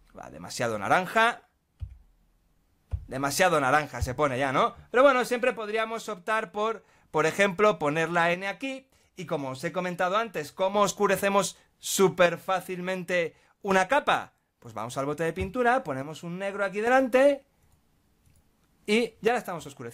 Va, demasiado naranja. Demasiado naranja se pone ya, ¿no? Pero bueno, siempre podríamos optar por, por ejemplo, poner la N aquí. Y como os he comentado antes, ¿cómo oscurecemos súper fácilmente una capa? Pues vamos al bote de pintura, ponemos un negro aquí delante y ya la estamos